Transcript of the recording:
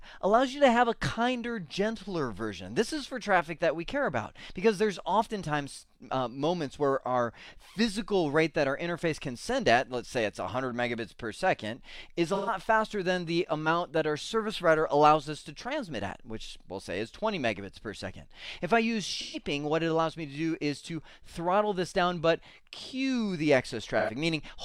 allows you to have a kinder, gentler version. This is for traffic that we care about because there's oftentimes uh, moments where our physical rate that our interface can send at, let's say it's 100 megabits per second, is a lot faster than the amount that our service router allows us to transmit at, which we'll say is 20 megabits per second. If I use shaping, what it allows me to do is to throttle this down but queue the excess traffic, meaning